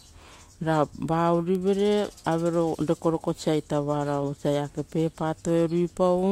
Va ouri vere avero. Rekoreko sa, oisio osa varao pepa toiruipau.